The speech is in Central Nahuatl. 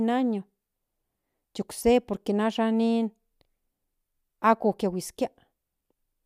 año yi okse por que ashan nin ako kiahuiskia